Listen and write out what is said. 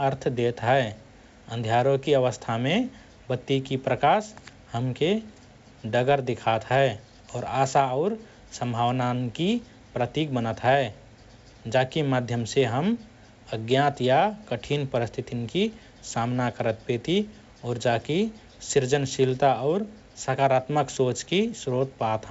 अर्थ देत हए । अँध्यारोकि अवस्थामे बत्तीकि प्रकाश हमके डगर दिखात हए और आशा और सम्भावनाकि प्रतिक बनत हए । जाकि माध्यमसे हम अज्ञात या कठिन परिस्थितिन्कि सामना करतपेति ऊर्जाकि सृजनशीलता और सकारात्मक सोचकि स्रोत पात